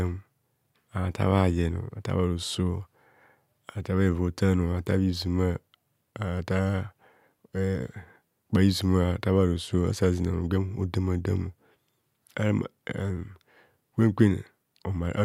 damo afar bha yeno atar bharoso atar bha he bhotano atar bhizuma atar bhabha kpaizuma afar bharoso asa zer da ono gwen odama damo em em kwen kwen